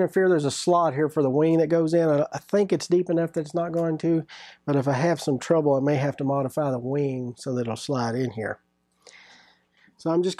interfere. There's a slot here for the wing that goes in. I, I think it's deep enough that it's not going to, but if I have some trouble, I may have to modify the wing so that it'll slide in here. So I'm just